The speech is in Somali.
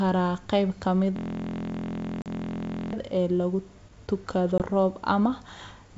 karaa qayb ka mid ee lagu tukado roob ama